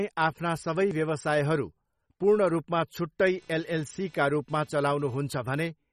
आफ्ना सबै व्यवसायहरू पूर्ण रूपमा छुट्टै एलएलसीका रूपमा चलाउनुहुन्छ भने,